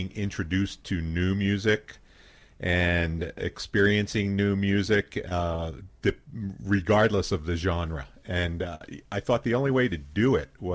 introduced to new music and experiencing new music, uh, regardless of the genre. And uh, I thought the only way to do it